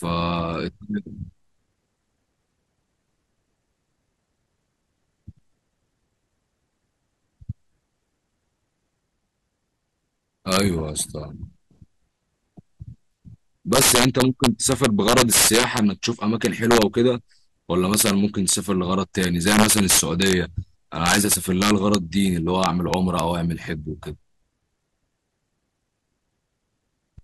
ايوه يا اسطى بس يعني انت ممكن تسافر بغرض السياحة انك تشوف اماكن حلوة وكده ولا مثلا ممكن تسافر لغرض تاني زي مثلا السعودية انا عايز اسافر لها لغرض ديني اللي هو اعمل عمرة او اعمل حج وكده